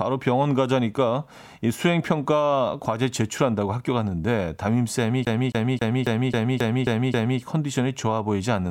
바로 병원 가자니까 수행평가 과제 제출한다고 학교 갔는데 담임쌤이 컨디션이 좋아 보이지